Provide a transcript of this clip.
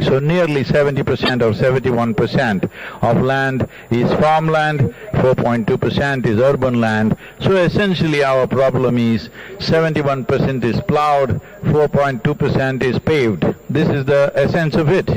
So nearly 70 percent or 71 percent of land is farmland, 4.2 percent is urban land. So essentially our problem is 71 percent is plowed, 4.2% is paved. This is the essence of it.